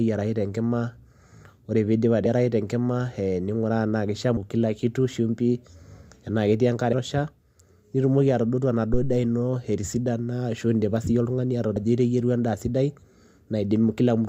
oree peyie eyiara tenkima ninguraa enkare shumbi nitumokii atadotuu enaduo daa ino etisidana naidim kila mtu